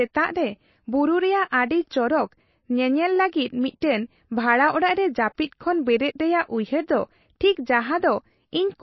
ᱥᱮᱛᱟᱜ ᱨᱮ ᱵᱩᱨᱩ ᱨᱮᱭᱟᱜ ᱟᱹᱰᱤ ᱪᱚᱨᱚᱠ ᱧᱮᱱᱮᱞ ᱞᱟᱹᱜᱤᱫ ᱢᱤᱫᱴᱟᱝ ᱵᱷᱟᱲᱟ ᱚᱲᱟᱜ ᱨᱮ ᱡᱟᱹᱯᱤᱫ ᱠᱷᱚᱱ ᱵᱮᱨᱮᱫ ᱨᱮᱭᱟᱜ ᱩᱭᱦᱟᱹᱨ ᱫᱚ ᱴᱷᱤᱠ ᱡᱟᱦᱟᱸᱫᱚ ᱤᱧ